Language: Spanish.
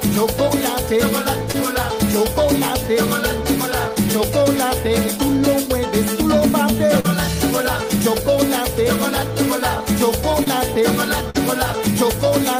chocolate.